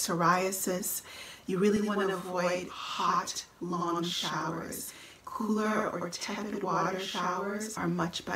psoriasis. You really want to avoid hot, long showers. Cooler or tepid water showers are much